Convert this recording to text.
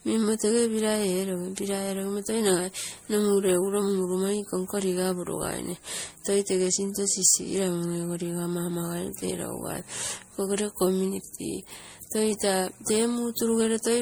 minmo pirai erogimo iko nkoliga porokenegai toi minmo pirai eerogim. Pirai erogino toi nagai mureugu mummurumoi iko nko liga poro gaine toi tege sinto sisiramum ego liga mama gai tee lougai ikogere komuniti toi tageremuturuge tege